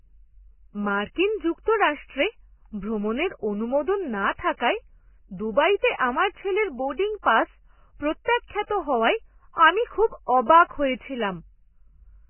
মার্কিন যুক্তরাষ্ট্রে ভ্রমণের অনুমোদন না থাকায় দুবাইতে আমার ছেলের বোর্ডিং পাস প্রত্যাখ্যাত হওয়ায় আমি খুব অবাক হয়েছিলাম।